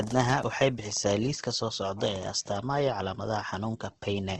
Aadanaha waxay bixisaa liiska soo socda ee astamaha iyo calaamadaha xanuunka Paine